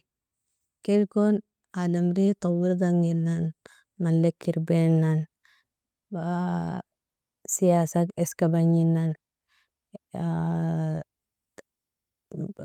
kenkon adamri taworidanginan malek irbenan, siyasa eskabanjinan,